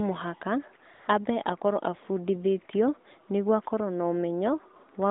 mũhaka ambe akorwo abundithitio, nĩguo akorwo na ũmenyo wa